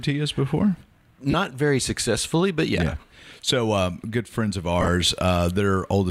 tortillas before? Not very successfully, but yeah. yeah. So, um, good friends of ours, uh, their oldest